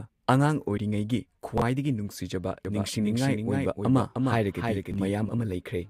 ꯑꯉꯥꯡ ꯑꯣꯏꯔꯤꯉꯩꯒꯤ ꯈ꯭ꯋꯥꯏꯗꯒꯤ ꯅꯨꯡꯁꯤꯖꯕ ꯅꯤꯡꯁꯤꯡꯅꯤꯡꯉꯥꯏ ꯑꯣꯏꯕ ꯑꯃ ꯍꯥꯏꯔꯒꯗꯤ ꯃꯌꯥꯝ ꯑꯃ ꯂꯩꯈ꯭ꯔꯦ꯫